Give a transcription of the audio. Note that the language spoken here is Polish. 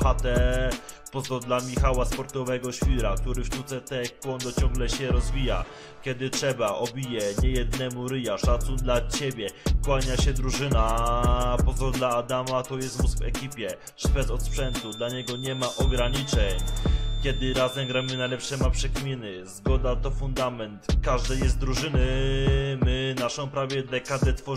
HT Pozdro dla Michała sportowego świra Który w sztuce taekwondo ciągle się rozwija Kiedy trzeba obije niejednemu ryja Szacun dla ciebie, kłania się drużyna Pozdro dla Adama, to jest mózg w ekipie Szpec od sprzętu, dla niego nie ma ograniczeń kiedy razem gramy najlepsze ma przekminy Zgoda to fundament, każdej jest drużyny My naszą prawie dekadę